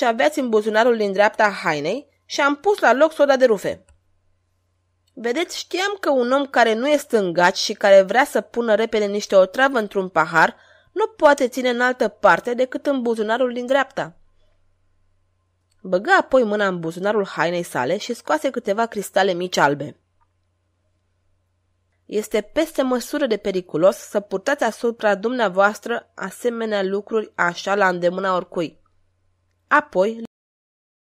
aveați în buzunarul din dreapta hainei și am pus la loc soda de rufe. Vedeți, știam că un om care nu este stângaci și care vrea să pună repede niște otravă într-un pahar – nu poate ține în altă parte decât în buzunarul din dreapta. Băgă apoi mâna în buzunarul hainei sale și scoase câteva cristale mici albe. Este peste măsură de periculos să purtați asupra dumneavoastră asemenea lucruri așa la îndemâna oricui. Apoi, să